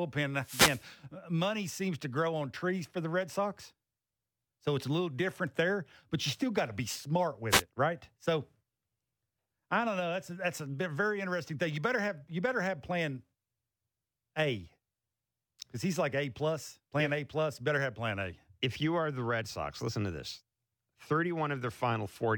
bullpen. Again, money seems to grow on trees for the Red Sox. So it's a little different there, but you still got to be smart with it, right? So I don't know. That's a, that's a very interesting thing. You better have you better have plan A because he's like A plus plan A plus. Better have plan A. If you are the Red Sox, listen to this: thirty-one of their final forty